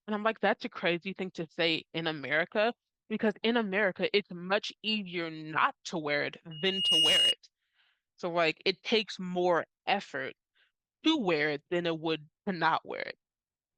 And I'm like, "That's a crazy thing to say in America because in America it's much easier not to wear it than to wear it. So like it takes more effort to wear it than it would to not wear it."